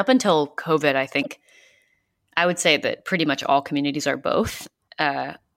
up until covid i think I would say that pretty much all communities are both. Uh,